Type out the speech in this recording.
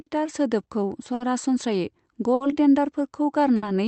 scatter सोदोबखौ सरासनस्रायै ग'लटेन्डारफोरखौ गारनानै